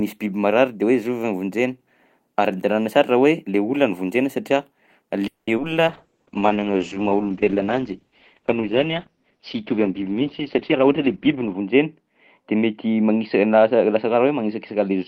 misy biby marary de hoe zovy no vonjena. Ara-dalàna tsara raha hoe le ologa no vonjena satria le olona no managna zo maha-olombelona ananjy ka noho izany a tsy hitovy am'biby mihitsy izy satria raha ohatra lay biby no vonjena de mety magnis- las- lasa karaha hoe magnisakisaka le